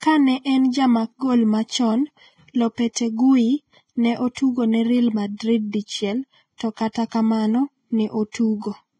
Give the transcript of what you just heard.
kane en jamak gol machon Lopetegui ne otugo ne Real Madrid dichiel to kata kamano ne otugo